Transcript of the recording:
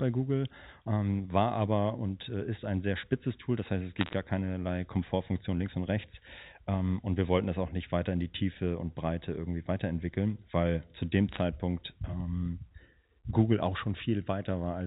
bei Google, ähm, war aber und äh, ist ein sehr spitzes Tool. Das heißt, es gibt gar keinerlei Komfortfunktion links und rechts. Ähm, und wir wollten das auch nicht weiter in die Tiefe und Breite irgendwie weiterentwickeln, weil zu dem Zeitpunkt ähm, Google auch schon viel weiter war,